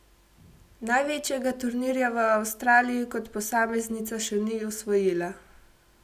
Največjega turnirja v Avstraliji kot posameznica še ni osvojila.